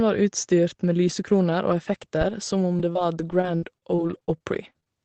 var utstyrt med lysekroner og effekter som om det var The Grand Ole Opry.